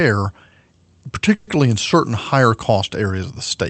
care, particularly in certain higher cost areas of the state.